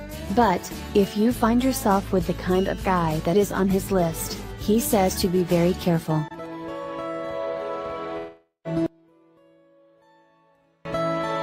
But, if you find yourself with the kind of guy that is on his list, he says to be very careful.